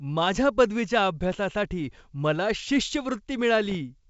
माझ्या पदवीच्या अभ्यासासाठी मला शिष्यवृत्ती मिळाली!